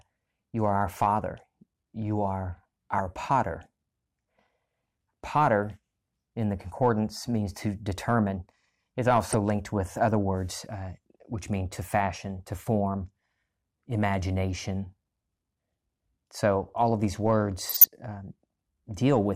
You are our Father, you are our potter. Potter in the concordance means to determine. It's also linked with other words uh, which mean to fashion, to form, imagination. So all of these words um, deal